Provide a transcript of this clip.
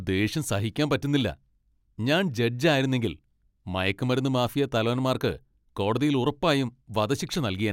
ദേഷ്യം സഹിക്കാൻ പറ്റുന്നില്ല, ഞാൻ ജഡ്ജ് ആയിരുന്നെങ്കിൽ , മയക്കുമരുന്ന് മാഫിയാ തലവന്മാർക്ക് കോടതിയിൽ ഉറപ്പായും വധശിക്ഷ നൽകിയേനെ.